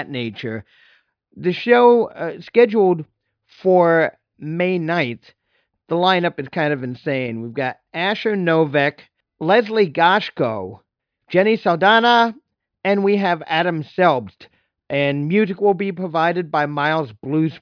nature. The show uh, scheduled for May 9th. The lineup is kind of insane. We've got Asher Novak, Leslie Goshko, Jenny Saldana, and we have Adam Selbst. And music will be provided by Miles Blue